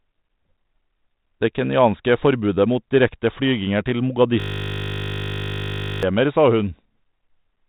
Det kenyanske forbudet mot direkte flyginger til Mogadishu forsyningsproblemer, sa hun.